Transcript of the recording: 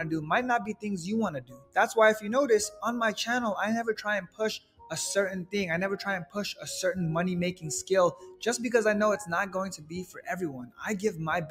to do might not be things you want to do. That's why, if you notice, on my channel, I never try and push a certain thing. I never try and push a certain money making skill just because I know it's not going to be for everyone. I give my